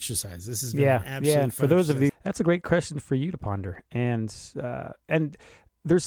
exercise. This has been yeah, an yeah. And for those exercise. that's a great question for you to ponder. And uh, and there's